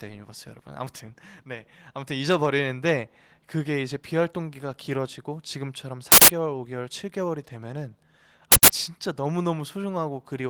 유니버스 여러분 아무튼 네 아무튼 잊어버리는데 그게 이제 비활동기가 길어지고 지금처럼 3개월 5개월 7개월이 되면은 아 진짜 너무너무 소중하고